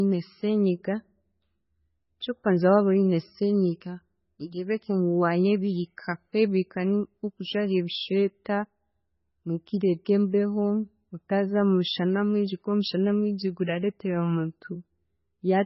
oine senyiga, eky'okubanza waaba oine senyiga, oreebeke ngu waayebiika, kwebiika nink'okujwara ebishweta mu bwire bw'embeho otaaza mumushana mwingi kuba omushana mwingi gurareetera omuntu